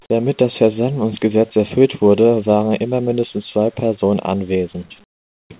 Damit das Versammlungsgesetz erfüllt wurde, waren immer mindestens zwei Personen anwesend.